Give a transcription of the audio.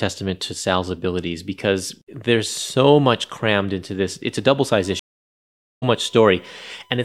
testament to Sal's abilities because there's so much crammed into this. It's a double size issue, much story. And